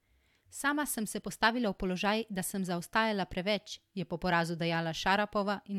Sama sem se postavila v položaj, da sem zaostajala preveč,' je po porazu dejala Šarapova